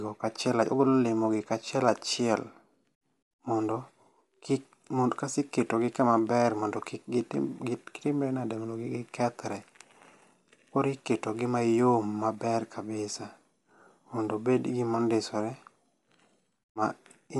kachiel ogolo olemo gi kachiel achiel mondo kasto iketo gi kamaber mondo kik gitimre nade mondo kik gikethre. Koro iketp gi mayom maber kabisa mondo obed gimondisore ma